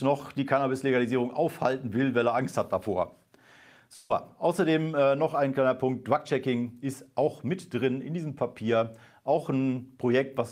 noch die Cannabis-Legalisierung aufhalten will, weil er Angst hat davor. Super. Außerdem äh, noch ein kleiner Punkt. Drug-Checking ist auch mit drin in diesem Papier. Auch ein Projekt, was